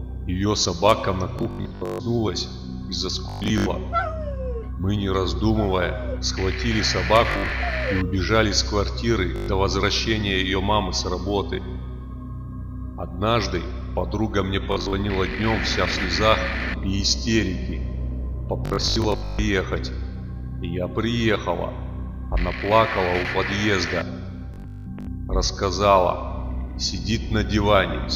Ее собака на кухне проснулась и заскулила. Мы, не раздумывая, схватили собаку и убежали с квартиры до возвращения ее мамы с работы. Однажды подруга мне позвонила днем вся в слезах и истерике. Попросила приехать. И я приехала. Она плакала у подъезда. Рассказала. Сидит на диване,